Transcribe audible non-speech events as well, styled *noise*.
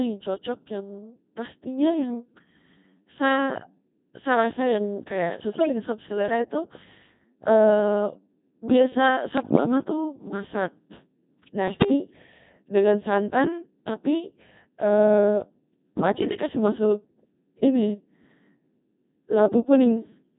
yang cocok yang pastinya sa sa rasa yang kaya sesuai dengan sa pu selerah itu *hesitation* biasa sap mama tuh masak nasi dengan santan tapi *hesitation* mace de kas masuk ini labu kuning